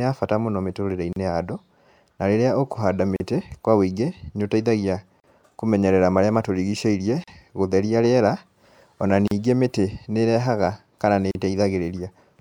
ya bata mũno mĩtũrĩre-inĩ ya andũ, na rĩrĩa ũkũhanda mĩtĩ kwa wĩingĩ, nĩ ũteithagia kũmenyerera marĩa matũrigicĩirie, gũtheria rĩera, ona ningĩ mĩtĩ nĩ ĩrehaga kana nĩ ĩteithagĩrĩria